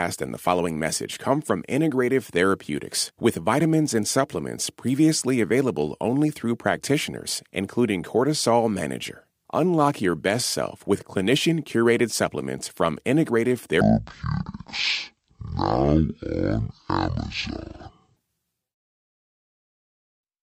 and the following message come from Integrative Therapeutics, with vitamins and supplements previously available only through practitioners, including Cortisol Manager. Unlock your best self with clinician curated supplements from Integrative Therapeutics, now on Amazon.